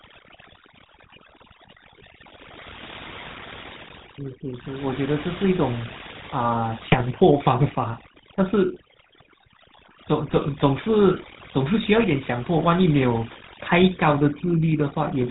是是是，我觉得这是一种啊、强迫方法，但是总总总是总是需要一点强迫，万一没有太高的自律的话，也不